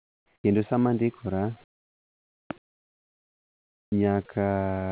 Kendo sama andikora nyaka,